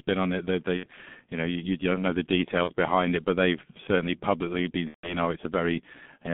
spin on it. They, they you know, you, you, don't know the details behind it, but they've certainly publicly been "Oh, it's a very,